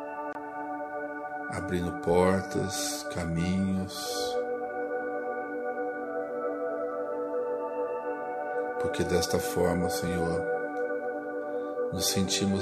abrindo portas, caminhos, porque desta forma, Senhor, nos sentimos